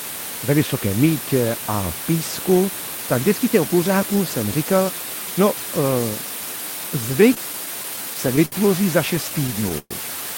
ve Vysokém mítě a v Písku, tak vždycky těm kuřákům jsem říkal, no, eh, zvyk se vytvoří za šest týdnů.